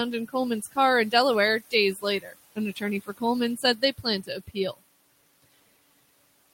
in Coleman's car in Delaware days later. An attorney for Coleman said they plan to appeal.